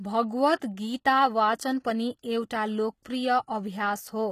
भगवद् गीता वाचन पनि एउटा लोकप्रिय अभ्यास हो।